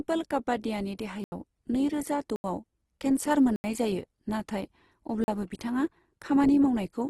दिम्पोल कापाडियानि देहायाव नैरोजा द'आव केन्सार मोननाय जायो, नाथाय अब्लाबो बिथाङा खामानि मावनायखौ